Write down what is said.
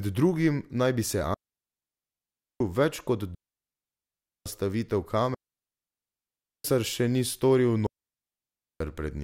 drugim naj bi se več kot nastavitev kamer, česar še ni storil režiser pred